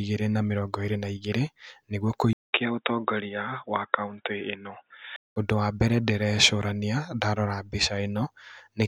igĩrĩ na mĩrongo ĩrĩ na igĩri, nĩguo kũyiũkia ũtongoria wa kaũntĩ ĩno. Ũndũ wambere ndĩrecũrania ndarora mbica ĩno, nĩ